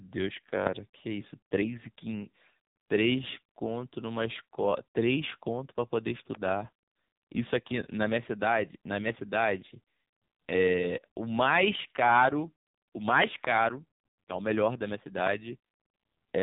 Deus, cara, que isso? 3,500. Três conto numa escola, três conto pra poder estudar. Isso aqui na minha cidade, na minha cidade, é o mais caro, o mais caro, que é o melhor da minha cidade,